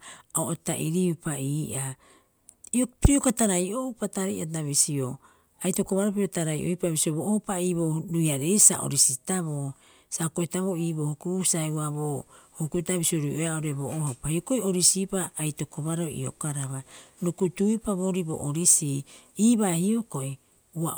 a o ta'iriupa ii'aa. ioka tarai'oupa tari'ata bisio. aitoko baroo piro tarai'oiupa bisio, bo ohopa a iiboo ruihareerii sa o orisitaboo sa o koetaboo iiboo hukubuu sa heuaboo hukutaa bisio rui'oea oo'ore bo ohopa. Hioko'i orisiiupa, atokobaroo iokaraba rukutuiupa boorii bo orisii iibaa hioko'i ua